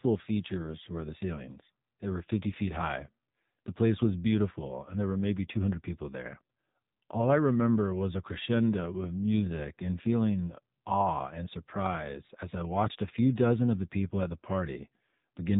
features were the ceilings. They were 50 feet high. The place was beautiful, and there were maybe 200 people there. All I remember was a crescendo of music and feeling awe and surprise as I watched a few dozen of the people at the party begin